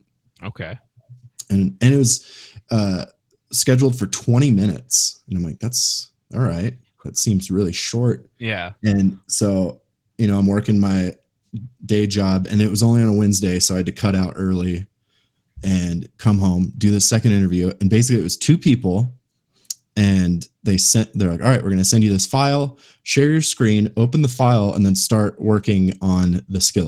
Okay and and it was uh, scheduled for 20 minutes, and I'm like, that's all right. That seems really short. Yeah. And so, you know, I'm working my day job, and it was only on a Wednesday, so I had to cut out early and come home, do the second interview, and basically it was two people, and they sent. They're like, all right, we're gonna send you this file. Share your screen, open the file, and then start working on the skill